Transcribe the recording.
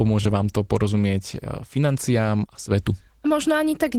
pomôže vám to porozumieť e, financiám a svetu. Možno ani tak